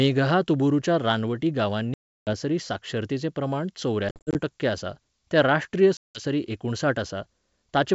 मेघहातुबुरुच्या रानवटी गांवांनी सरासरी साक्षरतेचें प्रमाण चौऱ्यात्तर टक्के आसा, तें राष्ट्रीय सरासरी एकुणसाठ आसा,